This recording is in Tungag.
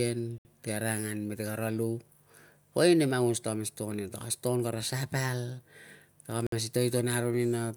ien ti kara angan mete kara lu. Poi nem aungos takara mas tokon ia. Taka mas tokon kara sapal, taka mas itoiton aro nina,